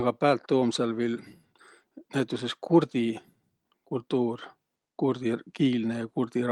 Aga päält tuu um sääl viil näütüses kurdi kultuur – kurdikiilne ja kurdi